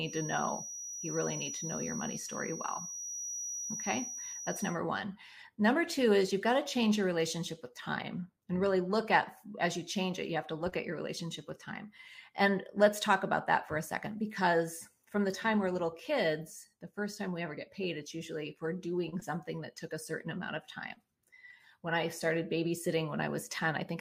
need to know, you really need to know your money story well. Okay, that's number one. Number two is you've got to change your relationship with time and really look at as you change it, you have to look at your relationship with time. And let's talk about that for a second because from the time we're little kids, the first time we ever get paid, it's usually for doing something that took a certain amount of time. When I started babysitting when I was 10, I think